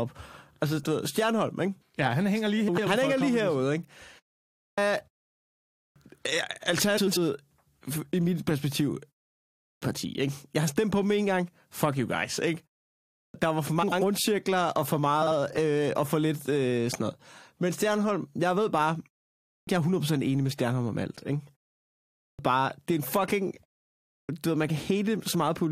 op. Altså, du ved, Stjernholm, ikke? Ja, han hænger lige herude. Han hænger lige herude, ikke? Og hvad? Alternativet, i mit perspektiv, B-parti, ikke? Jeg har stemt på dem en gang. Fuck you guys, ikke? der var for mange rundcirkler og for meget øh, og for lidt øh, sådan noget. Men Stjernholm, jeg ved bare, ikke, jeg er 100% enig med Stjernholm om alt, ikke? bare, det er en fucking... du ved, man kan hate så meget